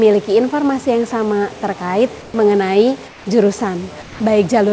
memiliki informasi yang sama terkait mengenai jurusan, baik jalur